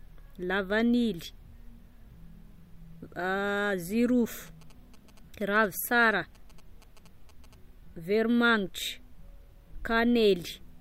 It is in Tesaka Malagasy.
lavanily, zirofo, ravisara, veromagnitry, kanely.